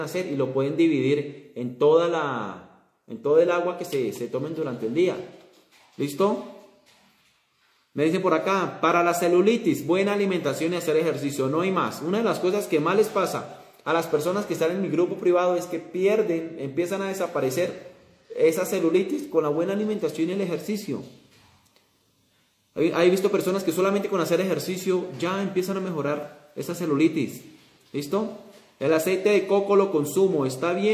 hacer y lo pueden dividir en toda la en todo el agua que se, se tomen durante el día. ¿Listo? Me dice por acá, para la celulitis, buena alimentación y hacer ejercicio, no hay más. Una de las cosas que más les pasa a las personas que están en mi grupo privado es que pierden, empiezan a desaparecer esa celulitis con la buena alimentación y el ejercicio. He visto personas que solamente con hacer ejercicio ya empiezan a mejorar esa celulitis. ¿Listo? El aceite de coco lo consumo, está bien,